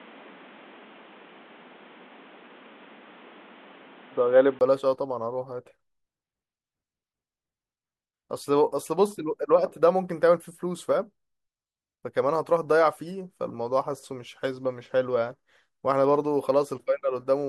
ده غالب بلاش اه طبعا هروح عادي اصل اصل بص الو- الوقت ده ممكن تعمل فيه فلوس فاهم فكمان هتروح تضيع فيه فالموضوع حاسه مش حسبة مش حلوة يعني واحنا برضو خلاص الفاينل قدامه